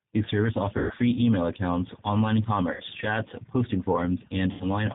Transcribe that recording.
The service offered free email accounts, online commerce, chats, posting forums, and online